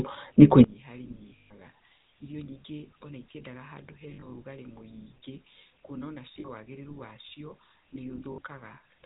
nĩ kũnyiha rĩnyihaga. Irio nyingĩ ona itiendaga handũ hena ũrugare mũĩngĩ, kũona nacĩo wagererũ wacĩo nĩũthũkanga ta